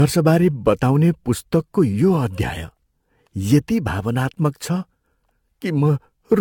सङ्घर्षबारे बताउने पुस्तकको यो अध्याय यति भावनात्मक छ कि म